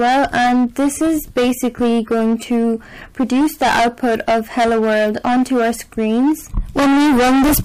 well. And this is basically going to produce the output of Hello World onto our screens. When we run this